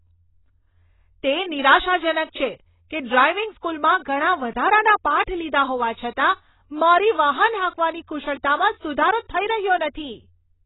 તે નિરાશાજનક છે કે ડ્રાઇવિંગ સ્કૂલમાં ઘણા વધારાના પાઠ લીધા હોવા છતાં, મારી વાહન હાંકવાની કુશળતામાં સુધારો થઈ રહ્યો નથી.